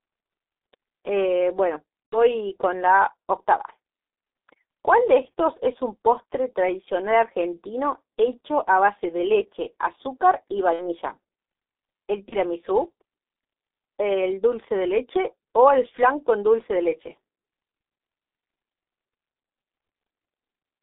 Eh, bueno, voy con la octava. ¿Cuál de estos es un postre tradicional argentino hecho a base de leche, azúcar y vainilla? ¿El tiramisú, el dulce de leche o el flan con dulce de leche?